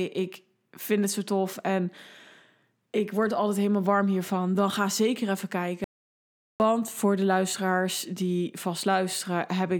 ik vind het zo tof en ik word altijd helemaal warm hiervan, dan ga zeker even kijken. Want voor de luisteraars die vast luisteren, heb ik